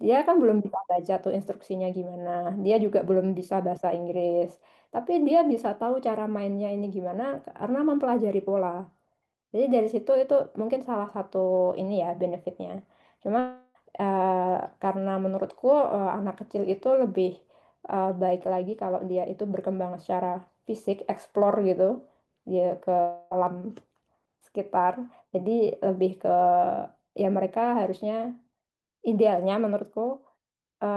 dia kan belum bisa baca tuh instruksinya gimana dia juga belum bisa bahasa Inggris tapi dia bisa tahu cara mainnya ini gimana karena mempelajari pola jadi dari situ itu mungkin salah satu ini ya benefitnya. Cuma eh, karena menurutku eh, anak kecil itu lebih eh, baik lagi kalau dia itu berkembang secara fisik, explore gitu, dia ke alam sekitar. Jadi lebih ke ya mereka harusnya idealnya menurutku